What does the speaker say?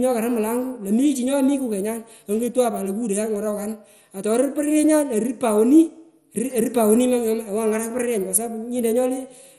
nyo karung mulango lo mi chi nyomi kukenyan kukukudonyan nyongorokanu attorir pororyenyan orupan woni orupan woni owan ngarak pororyenyu kwa sapu nyine nyole